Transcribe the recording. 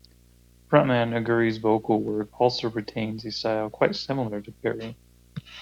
Frontman Augeri's vocal work also retains a style quite similar to Perry.